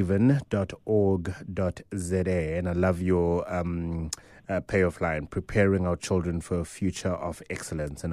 villagesafehaven.org.za. And I love your um, uh, payoff line preparing our children for a future of excellence. And